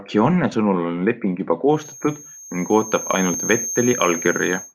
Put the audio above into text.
Marchionne sõnul on leping juba koostatud ning ootab ainult Vetteli allkirja.